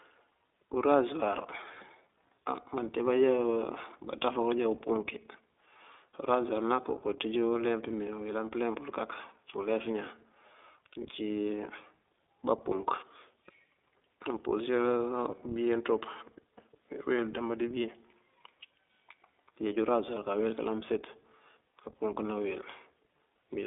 Urazuwar, á mantee banjá baţaf jee umpunki. Urazuwar nak okooţíj uleemp uwí mee ayëlan pëleemp kak ţí ulef ñaan uncí bampunk. Mëmpurësir been ţop, uweelu dëmb dí been, kënjeeji urazuwar kawel kalaŋëset këmpunkëna uweel.